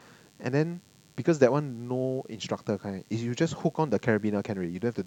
and then because that one no instructor kind is you just hook on the carabiner can already you don't have to